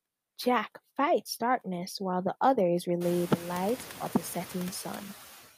Jack fights Darkness while the others relay the light of the setting sun.